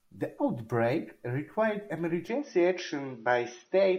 The outbreak required emergency action by state